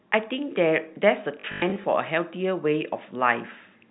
I think there there's a trend for a healthier way of life